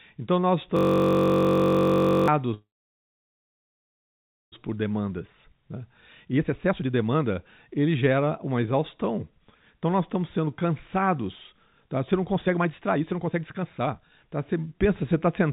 Então nós estamos bombardeados por demandas. Né? E esse excesso de demanda ele gera uma exaustão. Então nós estamos sendo cansados. Tá? Você não consegue mais distrair, você não consegue descansar. Tá? Você pensa, você está